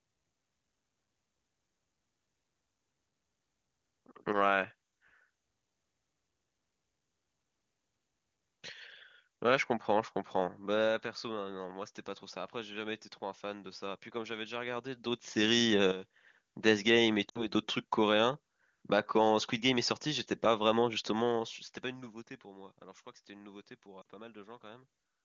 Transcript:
Ouais. Ouais, je comprends, je comprends. Bah perso, non, non, moi c'était pas trop ça. Après, j'ai jamais été trop un fan de ça. Puis comme j'avais déjà regardé d'autres séries, euh, Death Game et et d'autres trucs coréens, bah quand Squid Game est sorti, j'étais pas vraiment justement, c'était pas une nouveauté pour moi. Alors je crois que c'était une nouveauté pour euh, pas mal de gens quand même.